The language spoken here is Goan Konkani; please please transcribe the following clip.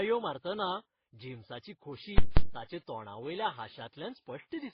ताळयो मारतना जेम्साची खोशी ताच्या तोंडावयल्या हांशातल्यान स्पश्ट